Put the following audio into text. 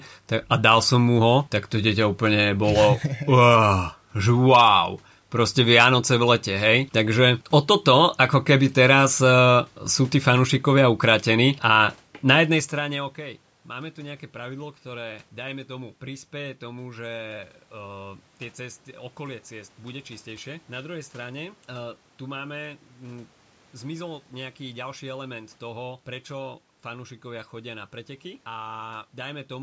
tak, a dal som mu ho, tak to dieťa úplne bolo uh, že wow proste Vianoce v lete, hej. Takže o toto, ako keby teraz uh, sú tí fanúšikovia ukratení a na jednej strane OK, Máme tu nejaké pravidlo, ktoré, dajme tomu, prispieje tomu, že uh, tie cesty, okolie ciest bude čistejšie. Na druhej strane, uh, tu máme... Mm, zmizol nejaký ďalší element toho, prečo fanúšikovia chodia na preteky a dajme